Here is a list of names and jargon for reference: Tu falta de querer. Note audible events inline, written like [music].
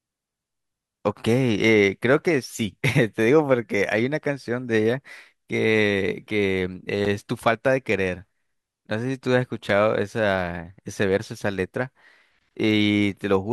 ok, eh, creo que sí, [laughs] te digo porque hay una canción de ella que, que es Tu falta de querer, no sé si tú has escuchado esa, ese verso, esa letra, y te lo